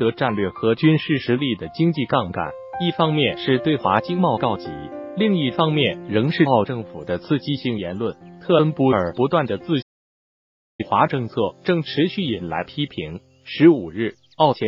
得战略和军事实力的经济杠杆。一方面是对华经贸告急，另一方面仍是澳政府的刺激性言论。特恩布尔不断的自华政策，正持续引来批评。十五日，澳前